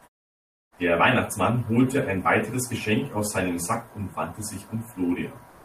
Der Weihnachtsmann holte ein weiteres Geschenk aus seinem Sack und wandte sich an Florian.